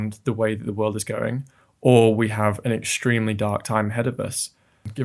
the way that the world is going, or we have an extremely dark time ahead of us. Given